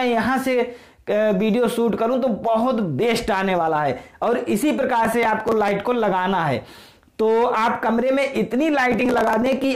यहाँ से video shoot करूँ तो बहुत बेस्ट आने वाला है और इसी प्रकार से आपको लाइट को लगाना है तो आप कमरे में इतनी लाइटिंग लगा दें कि